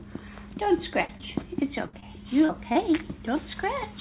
Don't scratch. It's okay. You're okay. Don't scratch.